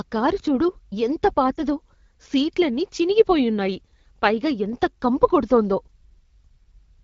Car చూడు ఎంత పాతదో. సీట్లన్నీ చినిగిపోయి ఉన్నాయి, పైగా ఎంత కంపు కొడుతోందో.